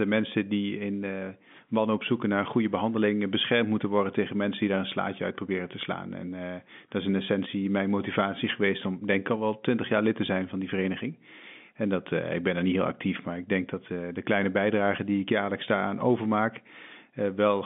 de mensen die in uh, eh, wanhoop zoeken naar goede behandeling beschermd moeten worden tegen mensen die daar een slaatje uit proberen te slaan. En eh, dat is in essentie mijn motivatie geweest om, denk ik, al wel twintig jaar lid te zijn van die vereniging. En dat, eh, ik ben er niet heel actief, maar ik denk dat eh, de kleine bijdrage die ik jaarlijks aan overmaak, eh, wel